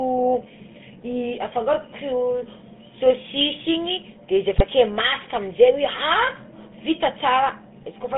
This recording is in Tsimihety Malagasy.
afangaroko saosisy igny izy avakeo masaka amizay i ha vita tsara izy kôfa